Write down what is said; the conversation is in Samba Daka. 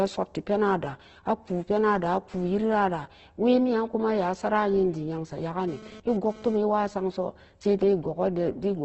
a sot ti pena da a ku'u pena da'a a sotti pee na da'a a ku'u yiri yaa da'a. Wee mii'an wee mi'an ma sa ra nee enjeen ya'an see nya'a ka ree e goog tomi wa'a so sai dai e gog